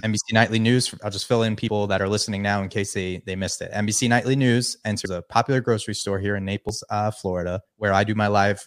NBC Nightly News. I'll just fill in people that are listening now in case they they missed it. NBC Nightly News entered is a popular grocery store here in Naples, uh, Florida, where I do my live